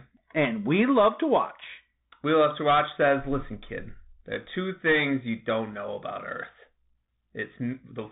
And we love to watch. We love to watch says, listen, kid, there are two things you don't know about Earth. It's the